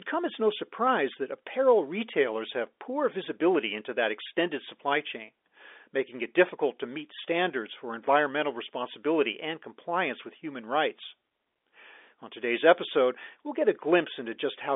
come as no surprise that apparel retailers have poor visibility into that extended supply chain, making it difficult to meet standards for environmental responsibility and compliance with human rights. On today's episode, we'll get a glimpse into just how